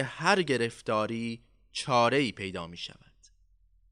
هر گرفتاری چاره ای پیدا می شود.